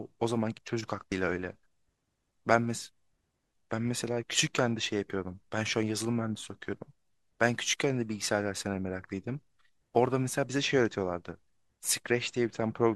o, o zamanki çocuk aklıyla öyle. Ben mes ben mesela küçükken de şey yapıyordum. Ben şu an yazılım mühendisi okuyorum. Ben küçükken de bilgisayar derslerine meraklıydım. Orada mesela bize şey öğretiyorlardı. Scratch diye bir tane program